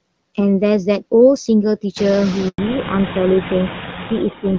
and there's that old single teacher who we unfairly think he is A single